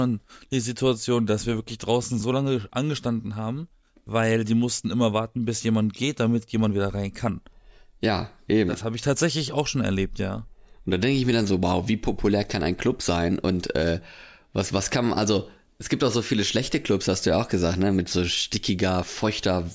schon die Situation, dass wir wirklich draußen so lange angestanden haben, weil die mussten immer warten, bis jemand geht, damit jemand wieder rein kann. Ja, eben. Das habe ich tatsächlich auch schon erlebt, ja. Und da denke ich mir dann so, wow, wie populär kann ein Club sein und äh, was, was kann man, also es gibt auch so viele schlechte Clubs, hast du ja auch gesagt, ne? Mit so stickiger, feuchter,